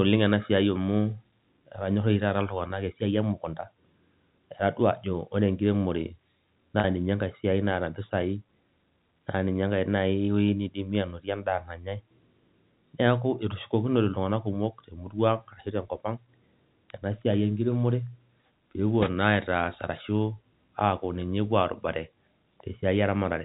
oleng enasiai amu etonyorra oshi taata iltung'anak esiai emukunda, etadua ajo ore enkiremore naa ninye enkae siai naata mpisai, ninye enkae woi nai nidimi anotie endaa nanyai, neeku etushukokinote iltung'anak kumok temurua ang' ashu tenkop ang', enasiai enkiremore, pepuo naa aitaas arashu aku ninye epuo arubare tesiai eramatare.